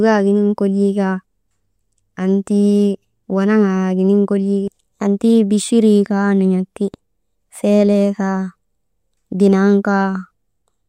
giniŋ kolii kaa, anntii wanaŋaa giniŋ kolii, annti bichirii kaa nin̰ak ti annti feelee kaa, dinaŋ kaa